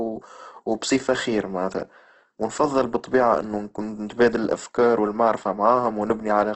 وبصفة خير معناتها، ونفظل بالطبيعة إنه نكون نتبادل الأفكار والمعرفة معاهم ونبني